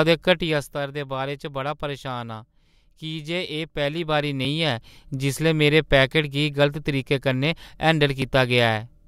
दे घटिया स्तर दे बारे च बड़ा परेशान आं, की जे एह् पैह्‌ली बारी नेईं ऐ जिसलै मेरे पैकट गी गलत तरीके कन्नै हैंडल कीता गेआ ऐ।